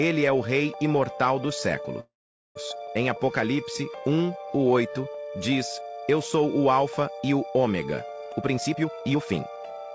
ele é o rei imortal dos séculos. Em Apocalipse 1, o 8, diz, Eu sou o Alfa e o Ômega, o princípio e o fim.